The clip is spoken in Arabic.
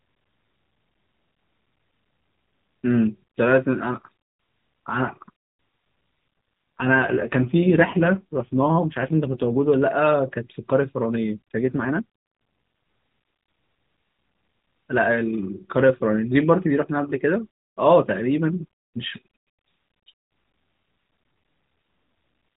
امم ثلاثة انا انا انا كان في رحلة رحناها مش عارف انت كنت موجود ولا لا كانت في القرية الفرعونية انت جيت معانا لا القرية الفرعونية دريم بارك دي رحنا قبل كده اه تقريبا مش